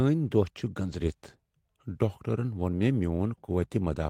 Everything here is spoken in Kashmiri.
دۄہ چھِ گنزرِتھ ۔ ڈاکٹرن ووٚن مےٚ میون قوت مدافعت